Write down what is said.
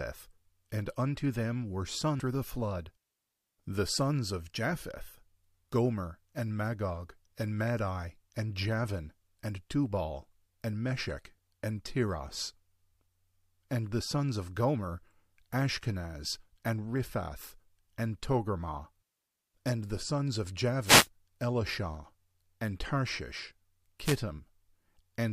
and unto them were sons after the flood. The sons of Japheth, Gomer, and Magog, and Madai, and Javan, and Tubal, and Meshech, and Tiras. And the sons of Gomer, Ashkenaz, and Riphath, and Togarmah. And the sons of Javan, Elishah, and Tarshish, Kittim, and